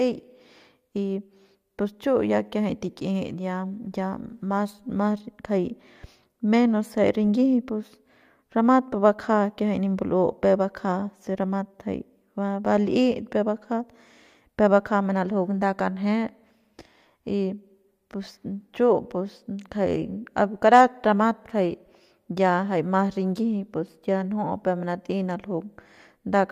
tse'ey y pus chu ya kiajay tik'ijit ya ya mas mas kjay menos jay rinyiji pus ramat pu bakja kiajay nimbul'u peuk bakja kiajay se ramat va li'ik peuk bakja peuk bakja manaljung nda kanje y pus chu pus ngajay karat ramat ngajay ya jay mas rinyiji pus ya nju'u peuk manat'ey naljung nda